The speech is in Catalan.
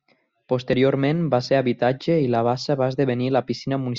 Posteriorment va ser habitatge i la bassa va esdevenir la piscina